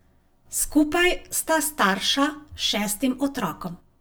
Skupaj sta starša šestim otrokom.